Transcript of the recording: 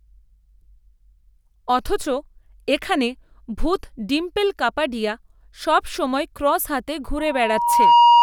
অথচ, এখানে ভূত ডিম্পল কাপাডিয়া সব সময় ক্রস হাতে ঘুরে বেড়াচ্ছে